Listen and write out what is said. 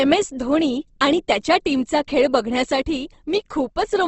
M S. Dhoni आणि त्याच्या टीमचा खेळ बघण्यासाठी मी खूपच